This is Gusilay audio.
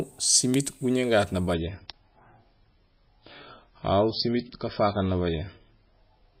si miit guñéén gaat nabajé áhu si miit gafkaan nabajé